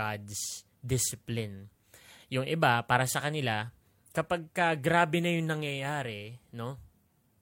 God's discipline? Yung iba, para sa kanila, kapag ka grabe na yung nangyayari, no?